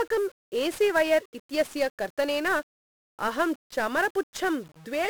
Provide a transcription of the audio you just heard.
ए C wire इत्यस्य कर्तनेन अहं चमरपुच्छं द्वेष्मि।